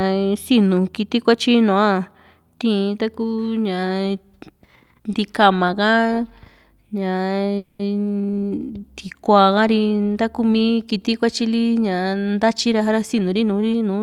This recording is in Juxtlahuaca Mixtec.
sinu kiti kuatyi nùù a tii´n taku ntikama ha, ñaa tikua ha´ri ntaku mi kiti kuatyi li ña ntatyi ra tii´n ri nu